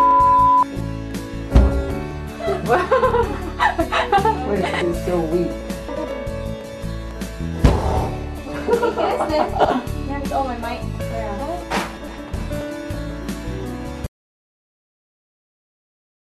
what is this so weak? yeah, my might.